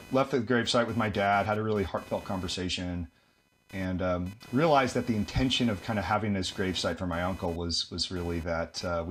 left the gravesite with my dad, had a really heartfelt conversation and um, realized that the intention of kind of having this gravesite for my uncle was was really that uh,